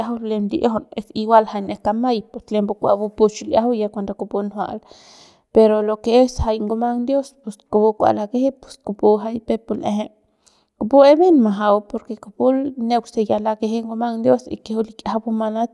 que lem li'iajaun es igual que ne kamai kua bupu xil'iajau ya cuando kua kupu njual pero lo que es jay ngumang dios pus kupu kua lakeje kupu jay peuk pu l'eje kupu es bien majau porke kupu neuk se ya lakeje ngumang dios y que juy lik'iajam bumang latse